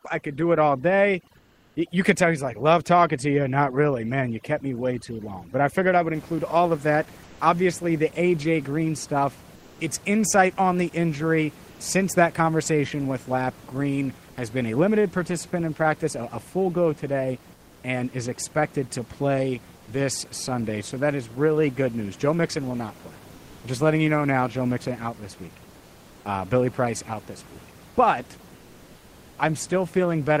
I could do it all day. you could tell he's like, love talking to you. Not really, man. You kept me way too long. But I figured I would include all of that. Obviously, the AJ Green stuff it's insight on the injury since that conversation with Lap. Green has been a limited participant in practice, a, a full go today, and is expected to play this Sunday. So that is really good news. Joe Mixon will not play. I'm just letting you know now. Joe Mixon out this week. Uh, Billy Price out this week. But I'm still feeling better